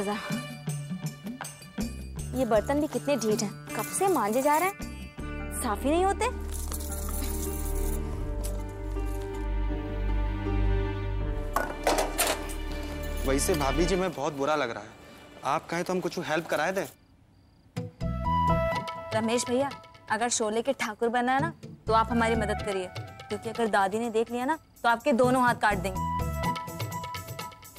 सजा ये बर्तन भी कितने ढीठ हैं कब से मांजे जा रहे हैं साफ ही नहीं होते वैसे भाभी जी मैं बहुत बुरा लग रहा है आप कहें तो हम कुछ हेल्प कराए दें रमेश भैया अगर शोले के ठाकुर बना है ना तो आप हमारी मदद करिए क्योंकि अगर दादी ने देख लिया ना तो आपके दोनों हाथ काट देंगे